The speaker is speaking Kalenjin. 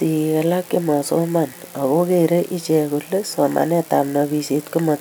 sigiik alak chemasomanyoo ago gerei iche kole somanetab nobishet komatinyei